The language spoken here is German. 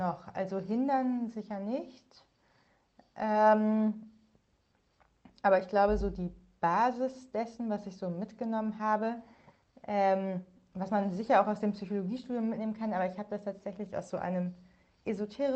noch. Also hindern sicher nicht. Ähm, aber ich glaube, so die Basis dessen, was ich so mitgenommen habe, ähm, was man sicher auch aus dem Psychologiestudium mitnehmen kann, aber ich habe das tatsächlich aus so einem esoterischen